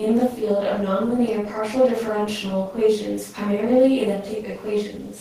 in the field of nonlinear partial differential equations, primarily elliptic equations.